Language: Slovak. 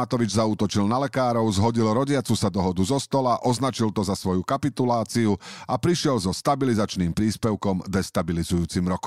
Matovič zautočil na lekárov, zhodil rodiacu sa dohodu zo stola, označil to za svoju kapituláciu a prišiel so stabilizačným príspevkom destabilizujúcim